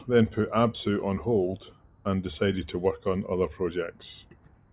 then put Absu on hold and decided to work on other projects.